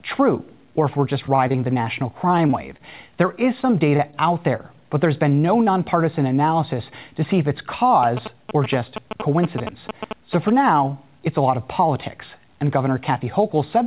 true or if we're just riding the national crime wave. There is some data out there, but there's been no nonpartisan analysis to see if it's cause or just coincidence. So for now, it's a lot of politics. And Governor Kathy Hochul said